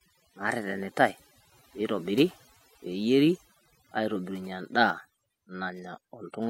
naaretenitai pee itobiri pee eyieri aitobirunyie endaa nanya oltung'ani.